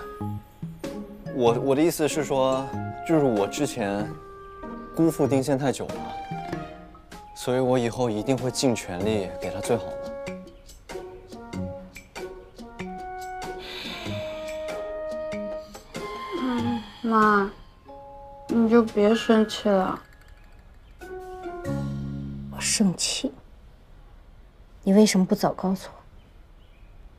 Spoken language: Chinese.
我我的意思是说，就是我之前辜负丁茜太久了。所以，我以后一定会尽全力给他最好的。妈，你就别生气了。我生气？你为什么不早告诉我？